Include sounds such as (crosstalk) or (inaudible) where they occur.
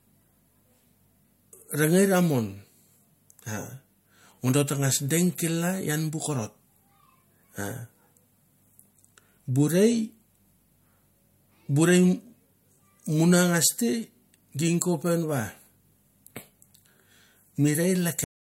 rengeir a mon, a ngodo tangas deng kel- la ian bu karot, (hesitation) bu rei bu rei muna ngas te ging ko pen va mi rei lekep,